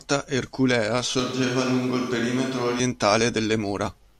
Porta Erculea sorgeva lungo il perimetro orientale delle mura.